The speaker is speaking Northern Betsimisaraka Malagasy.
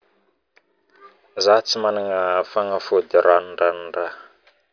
Zaho tsy managna fagnafody ranondranondraha